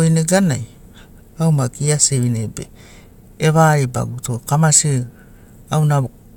goi neganai au maki gia sevinai be evaga ribaguto goi kamasi auna